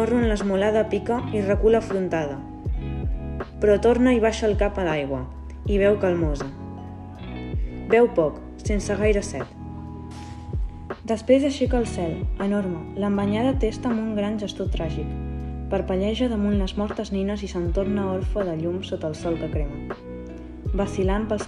morro en l'esmolada pica i recula afrontada. Però torna i baixa el cap a l'aigua, i veu calmosa. Veu poc, sense gaire set. Després aixeca el cel, enorme, l'embanyada testa amb un gran gestor tràgic, Parpelleja damunt les mortes nines i se'n torna orfe de llum sota el sol que crema, vacilant pels